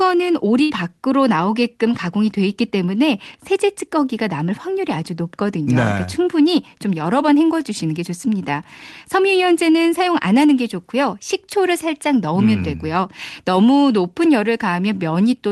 수건은 오리 밖으로 나오게끔 가공이 돼 있기 때문에 세제 찌꺼기가 남을 확률이 아주 높거든요. 네. 그러니까 충분히 좀 여러 번 헹궈주시는 게 좋습니다. 섬유유연제는 사용 안 하는 게 좋고요. 식초를 살짝 넣으면 음. 되고요. 너무 높은 열을 가하면 면이 또